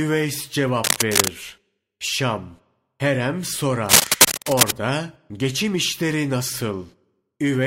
Üveys cevap verir. Şam. Herem sorar. Orada geçim işleri nasıl?